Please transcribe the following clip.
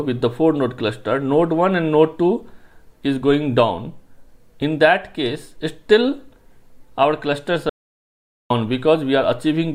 with the four node cluster, node 1 and node 2 is going down. In that case, still our cluster services on because we are achieving